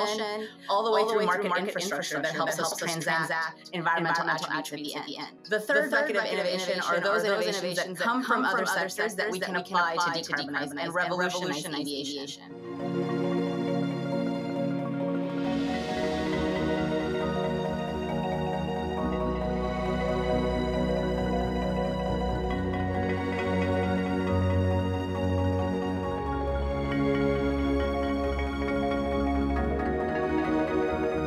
propulsion, all the way through market infrastructure that helps us transact environmental attributes at the end. The third bucket of innovation are those innovations that come from other sectors that we can apply to decarbonize and revolutionize aviation.